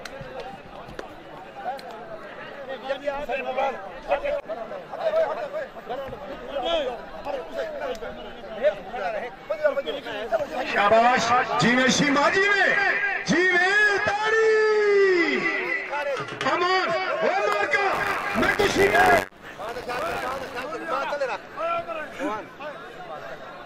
शाबाश जीवे शीमा जीवे शाबाश